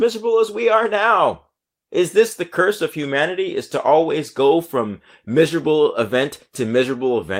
miserable as we are now? Is this the curse of humanity, is to always go from miserable event to miserable